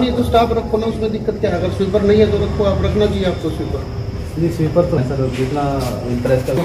नहीं तो स्टाफ रखो ना उसमें दिक्कत क्या है अगर स्वीपर नहीं है तो रखो आप रखना चाहिए आपको स्वीपर नहीं स्वीपर तो है सर जितना इंटरेस्ट है